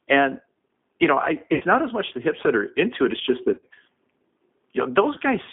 And, you know, I it's not as much the hips that are into it, it's just that, you know, those guys